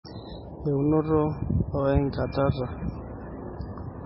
Eunoto ooengitata enkanyit naa keret eripoto